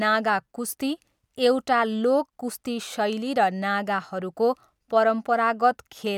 नागा कुस्ती एउटा लोक कुस्ती शैली र नागाहरूको परम्परागत खेल